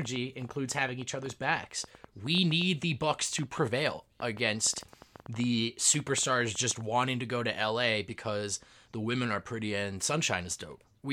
energy includes having each other's backs. We need the Bucks to prevail against the superstars just wanting to go to LA because the women are pretty and sunshine is dope. We